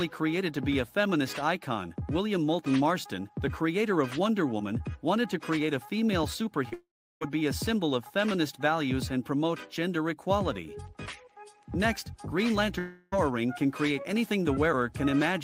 created to be a feminist icon. William Moulton Marston, the creator of Wonder Woman, wanted to create a female superhero would be a symbol of feminist values and promote gender equality. Next, Green Lantern's power ring can create anything the wearer can imagine.